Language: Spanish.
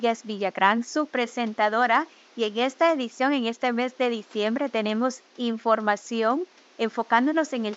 Villagrán, su presentadora, y en esta edición, en este mes de diciembre, tenemos información enfocándonos en el